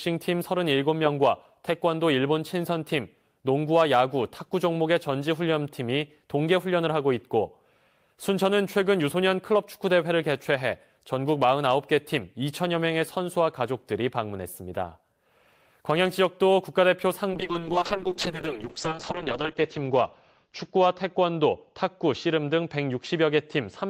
복싱팀 37명과 태권도 일본 친선팀, 농구와 야구, 탁구 종목의 전지훈련팀이 동계훈련을 하고 있고 순천은 최근 유소년 클럽 축구대회를 개최해 전국 49개 팀 2천여 명의 선수와 가족들이 방문했습니다. 광양 지역도 국가대표 상비군과 한국체대 등 육상 38개 팀과 축구와 태권도, 탁구, 씨름 등 160여 개 팀